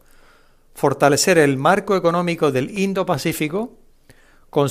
fortalecer el marco económico del Indo-Pacífico,